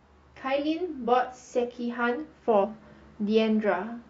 Kailyn bought Sekihan for Diandra